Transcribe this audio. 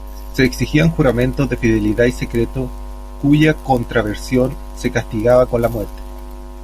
Se exigían juramentos de fidelidad y secreto, cuya contravención se castigaba con la muerte.